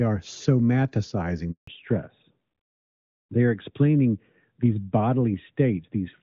are somaticizing stress. They are explaining these bodily states, these